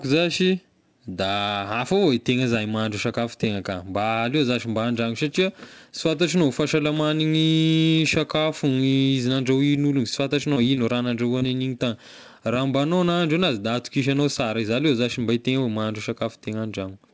zashy da hafa avao e tegna izay mahandro ny sakafo tegna ka, mba aleo zashy mba an-dragno satria sy fantatra agnao fahasalaman'igny sakafo ny izy nandrahoin'olo igny, sy fantatra agnao igno raha nandrahoiny an'igny tagny, raha mba agnao no nahandro anazy da hatokisagnao sara izy, aleo zashy mba e tegna avao no mahandro ny sakafo tegna an-dragno.